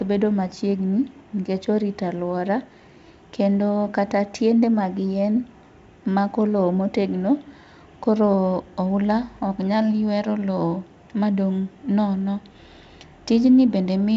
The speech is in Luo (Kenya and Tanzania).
bedo machiegni nikech orito arita, kendo kata tiende mag yien mako lowo motegno, koro ohula ok nyal ywero lowo madong' nono, tijni bende